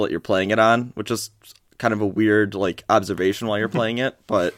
that you're playing it on, which is kind of a weird like observation while you're playing it. But